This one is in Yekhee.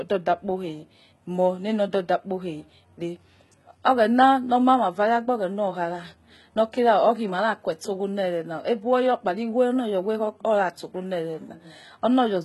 odada kpo ghemo lodada kpo ghe re oghena lo mama vare agbo ologhena okhara lo khira oyo mara ghe sogho liserena olo ya